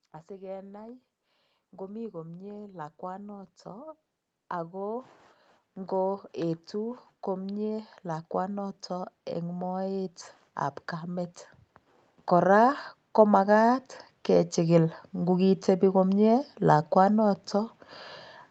asikenai ngomi komye lakwanoto ako ngoetu komye lakwanoto eng' moetab Kamet kora komakat kechikil ngokitebi komye lakwanoto